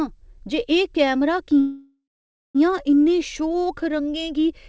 आं जे एह् कैमरा कि'यां इन्ने शोख रंगें गी